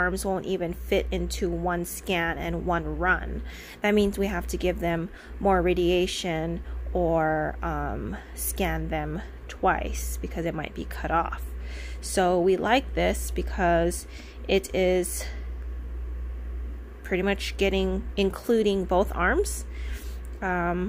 arms won't even fit into one scan and one run. That means we have to give them more radiation or um, scan them twice because it might be cut off. So we like this because it is pretty much getting including both arms. Um,